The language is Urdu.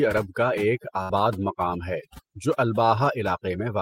عرب کا ایک آباد مقام ہے جو الباحہ علاقہ میں